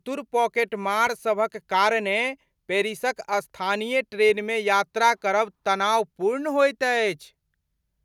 चतुर पॉकेटमार सभक कारणेँ पेरिसक स्थानीय ट्रेनमे यात्रा करब तनावपूर्ण होइत अछि।